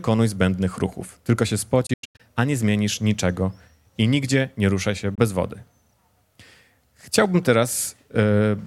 wykonuj zbędnych ruchów. Tylko się spocisz, a nie zmienisz niczego i nigdzie nie ruszaj się bez wody. Chciałbym teraz E,